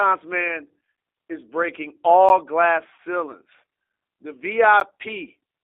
man is breaking all glass ceilings. The VIP